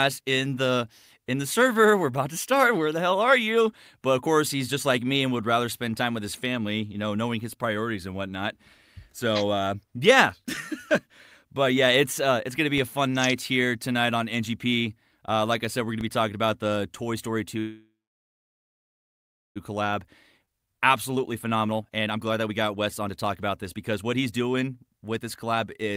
ass in the in the server. We're about to start. Where the hell are you?" But of course, he's just like me and would rather spend time with his family, you know, knowing his priorities and whatnot. So uh, yeah, but yeah, it's uh, it's gonna be a fun night here tonight on NGP. Uh, like I said, we're gonna be talking about the Toy Story 2 collab, absolutely phenomenal. And I'm glad that we got Wes on to talk about this because what he's doing with this collab